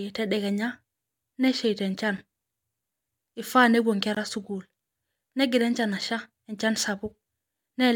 tedekenya, nesheita enchan. Ifaa nepuo nkera sukuul. Negira enchan asha enchan sapuk. Nelelek